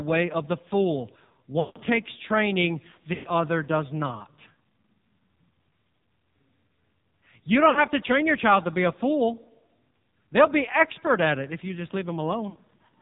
way of the fool. One takes training, the other does not. You don't have to train your child to be a fool. They'll be expert at it if you just leave them alone.